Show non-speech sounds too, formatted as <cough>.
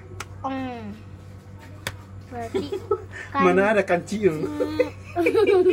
berarti <laughs> kan... mana ada kanciung hmm.